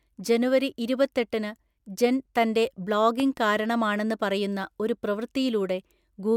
ജനുവരി ഇരുപത്തെട്ടിനു, ജെൻ തന്‍റെ ബ്ലോഗിംഗ് കാരണമാണെന്ന് പറയുന്ന ഒരു പ്രവൃത്തിയിലൂടെ